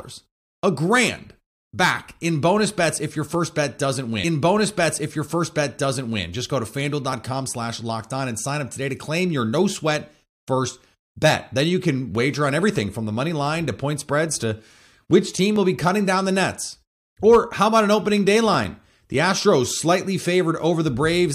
a grand back in bonus bets if your first bet doesn't win. Just go to fanduel.com slash locked on and sign up today to claim your no sweat first bet. Then you can wager on everything from the money line to point spreads to which team will be cutting down the nets. Or how about an opening day line? The Astros slightly favored over the Braves